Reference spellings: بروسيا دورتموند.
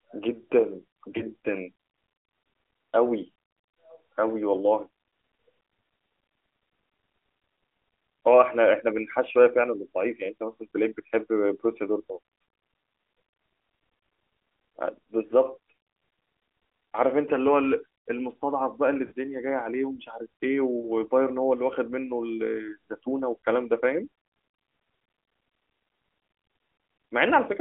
جدا جدا قوي قوي والله اه احنا احنا بنحش شويه فعلا للضعيف يعني انت مثلا تلاقيك بتحب بروسيا دورتموند آه، بالظبط عارف انت اللي هو ال- المستضعف بقى اللي الدنيا جايه عليه ومش عارف ايه وبايرن هو اللي واخد منه ال- الزتونه والكلام ده فاهم مع ان على فكره